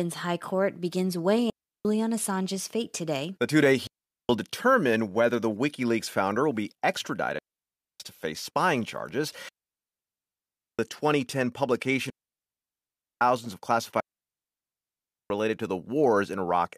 High Court begins weighing Julian Assange's fate today. The two day will determine whether the WikiLeaks founder will be extradited to face spying charges. the 2010 publication thousands of classified related to the wars in Iraq